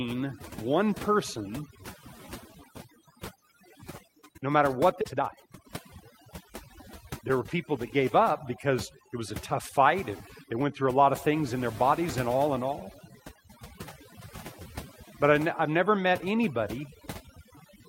one person, no matter what to die. There were people that gave up because it was a tough fight. It, they went through a lot of things in their bodies and all and all. But I n- I've never met anybody